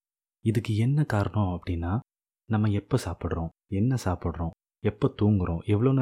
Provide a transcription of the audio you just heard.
இதுக்கு என்ன காரணம் அப்படின்னா நம்ம எப்போ சாப்பிட்றோம் என்ன சாப்பிட்றோம் எப்போ தூங்குகிறோம் எவ்வளோ